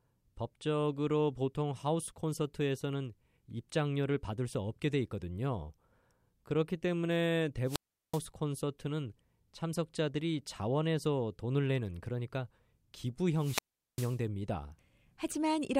법적으로 보통 하우스 콘서트에서는 입장료를 받을 수 없게 돼 있거든요. 그렇기 때문에 대부분의 콘서트는 참석자들이 자원해서 돈을 내는 그러니까 기부 운영됩니다. 하지만 이런